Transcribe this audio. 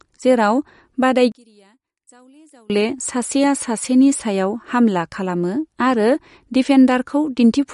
जेराव बादायगिरिआ जावले जावले सासेआ सासेनि सायाव हामला खालामो आरो दिफेन्दारखौ दिन्थिफुंनायनि